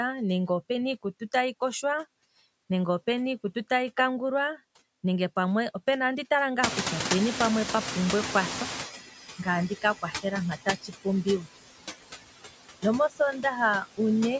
nenge opena iikutu tayi koshwa nenge opena iikutu tayi kangulwa, andi tala ngaa kutya openi pwa pumbwa ekwatho ngaye andika kwathela mpa tashi pumbiwa, nomo soondaha